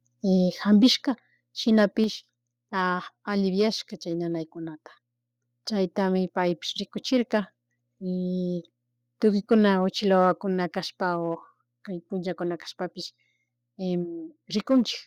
jambishka shinapish aliviashka chay nanaykunata chaytami paypish rikuchirka y tucuikuna uchila wawakunakashpa, o kay punlla kashpapish rikunchin